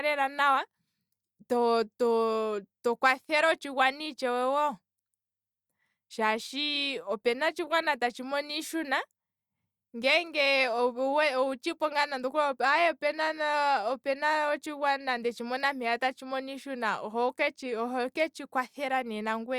lela nawa to kwathele otshigwana itshewe wo, shaashi opena otshigwana tatshi mono iishuna, ngeenge owutshipo nande opena otshigwana ndetshi mona mpeya tatshi mono iishuna, oho ketshi kwathela nagweye